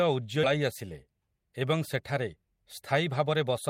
ଉଜ୍ଜୟିନୀକୁ ପଳାଇ ଆସିଲେ, ଏବଂ ସେଠାରେ, ସ୍ଥାୟୀଭାବରେ